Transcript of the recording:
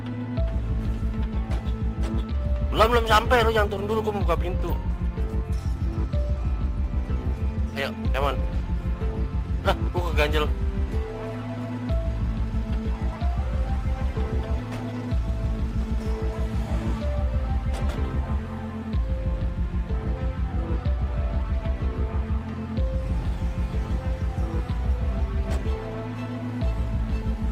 sampai lu yang turun dulu gua buka pintu ayo come on lah gua keganjel